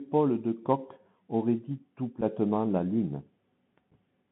Paul de Kock aurait dit tout platement la lune …